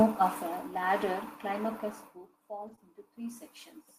of a 'ladder', Climacus' book falls into three sections.